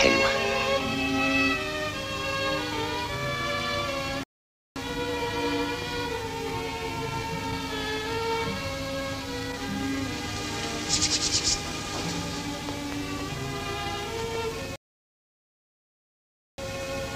الحلوة